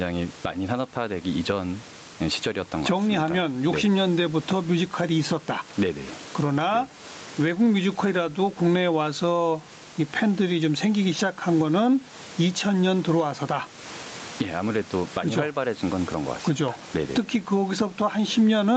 굉장히 많이 산업화되기 이전 시절이었던 것 정리하면 같습니다. 정리하면 60년대부터 네. 뮤지컬이 있었다. 네네. 그러나 네. 외국 뮤지컬이라도 국내에 와서 이 팬들이 좀 생기기 시작한 거는 2000년 들어와서다. 예, 아무래도 많이 그죠? 활발해진 건 그런 것 같습니다. 그죠. 특히 거기서부터 한 10년은